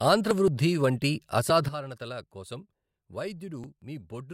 ఆంత్రవృద్ధి వంటి అసాధారణతల కోసం వైద్యుడు మీ బొడ్డు